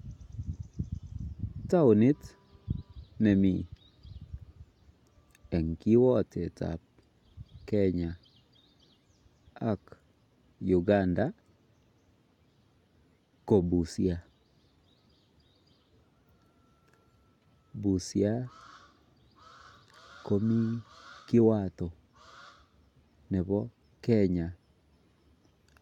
Taonit nemi eng kiwatetab Kenya ak Uganda ko Busia. Busia komi kiwotwetab Kenya